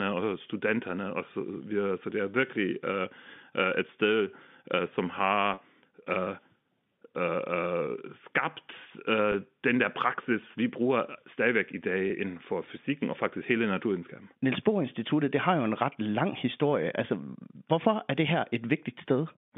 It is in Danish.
og studenterne og så videre. Så det er virkelig øh, øh et sted, øh, som har øh, øh, øh, skabt øh, den der praksis, vi bruger stadigvæk i dag inden for fysikken og faktisk hele naturvidenskaben. Niels Bohr Instituttet, det har jo en ret lang historie. Altså, hvorfor er det her et vigtigt sted?